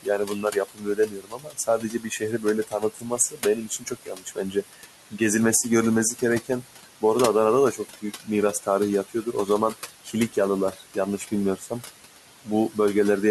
Yani bunlar yapılmıyor demiyorum ama sadece bir şehri böyle tanıtılması benim için çok yanlış bence. Gezilmesi, görülmesi gereken bu arada Adana'da da çok büyük miras tarihi yatıyordur. O zaman Kilikyalılar yanlış bilmiyorsam bu bölgelerde